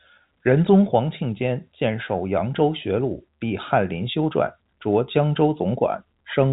仁宗皇庆间荐授扬州学录，历翰林修撰，擢江州总管，升